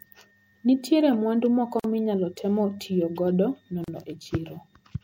Nitiere mwandu moko minyalo temo tiyo godo nono e chiro.